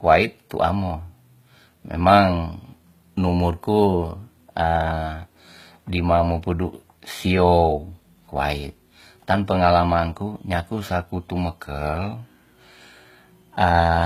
kowait tu amo memang numur ku a dima mopudu siow kowait tan pengalaman ku nyaku sa ku tumekel a